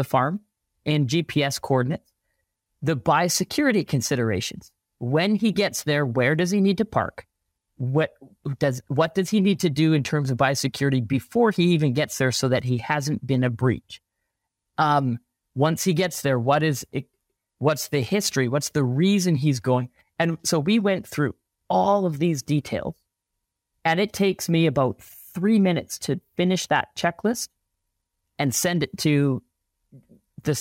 farm and GPS coordinates, the biosecurity considerations. When he gets there, where does he need to park? what does what does he need to do in terms of biosecurity before he even gets there so that he hasn't been a breach um, once he gets there what is it, what's the history what's the reason he's going and so we went through all of these details and it takes me about 3 minutes to finish that checklist and send it to the